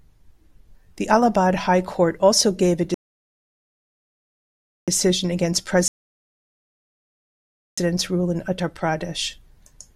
The Allahabad High Court also gave a decision against President's rule in Uttar Pradesh.